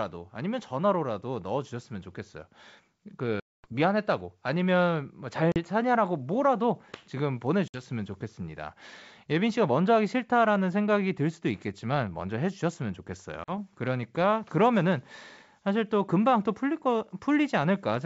아니면 전화로라도 넣어 주셨으면 좋겠어요. 그 미안했다고 아니면 뭐 잘 사냐라고 뭐라도 지금 보내주셨으면 좋겠습니다. 예빈 씨가 먼저 하기 싫다라는 생각이 들 수도 있겠지만 먼저 해주셨으면 좋겠어요. 그러니까 그러면은 사실 또 금방 또 풀릴 거 풀리지 않을까